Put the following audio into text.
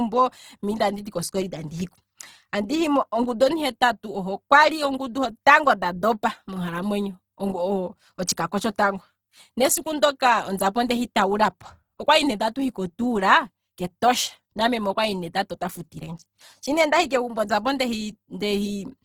mpa teti kosikola itandi hiko, ongundu ontihetatu oho ongundu hotango nda ndopa monkalamwenyo, otshikako tshotango, nesiku ndoka onzapo ondehi tuulapo, okwali ne tatu hi kotuula ketosha, na meme okwali ne tati otafutilendje, shi ne ndahi kegumbo onzapo ndehi ndehi